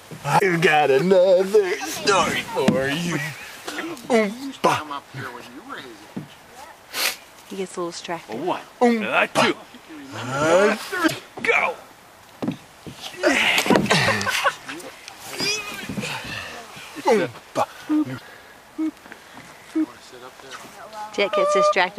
I've got another story for you. Oompa. up here when you he gets a little distracted. A one. Um, a two. A three. Go. Jack gets distracted